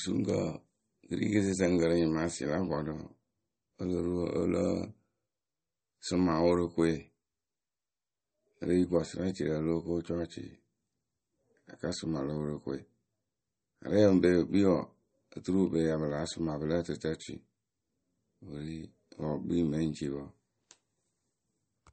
Kɨsuŋkǝ wǝǝ kɨ ri kɨsɨsǝŋkǝ rɨ nyɩmaasɩ la vɔrʊrǝ ǝ lo ro ǝ lɨŋ sʊma worokoe e le yi kɔsɩracirǝ o lóo ko cɔɔcɩɩ a ka sʊma lö Worokoyǝ arɛɛpǝ ŋpɛ pɨ kpii wǝǝ oturu ŋpe pɨ ya pɨ láa sʊma pɨlǝ ǝtɨtǝtuyǝ wɨ ri wǝǝ wɨ kpii ŋme ŋ́ cii wǝǝ.